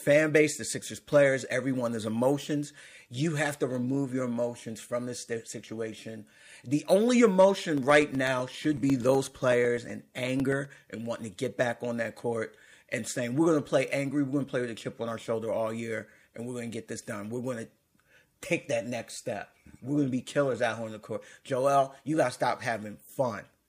fan base, the Sixers players, everyone, there's emotions. You have to remove your emotions from this situation. The only emotion right now should be those players and anger and wanting to get back on that court and saying, we're going to play angry, we're going to play with a chip on our shoulder all year, and we're going to get this done. We're going to take that next step. We're going to be killers out here on the court. Joel, you got to stop having fun